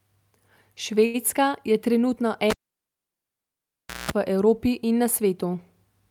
Švedska je trenutno v Evropi in na svetu.